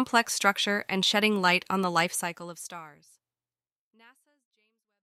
complex structure and shedding light on the life cycle of stars. NASA's James Webb